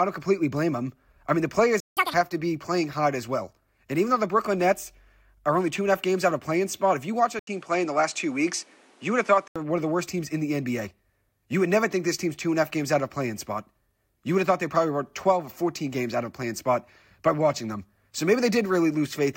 I don't completely blame them. I mean, the players out there have to be playing hard as well. And even though the Brooklyn Nets are only two and a half games out of play-in spot, if you watch a team play in the last two weeks, you would have thought they were one of the worst teams in the NBA. You would never think this team's two and a half games out of play-in spot. You would have thought they probably were 12 or 14 games out of play-in spot by watching them. So maybe they did really lose faith